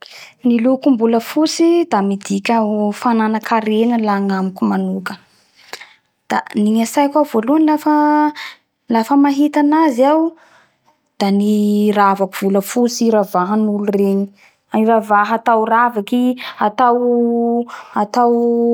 Ny lokombolafoty da midika ho fananakarena la agnamiko manoka da ny atsaiko ao voalohany lafa lafa mahita anazy aho da ny ravaky volafoty ravahanolo regny ravaha atao ravaky atao